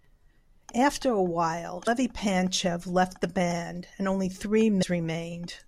After a while, Shlevi Panchev left the band and only three members remained.